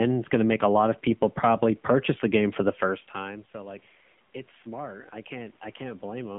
It's going to make a lot of people probably purchase the game for the first time. So, like, it's smart. I can't. I can't blame them.